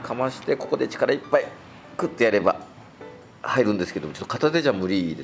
かましてここで力いっぱいクッてやれば入るんですけどちょっと片手じゃ無理で